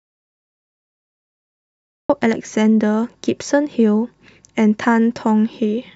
Alexander Gibson Hill and Tan Tong Hye